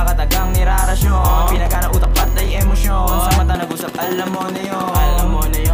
Alam mo na yon. Alam mo na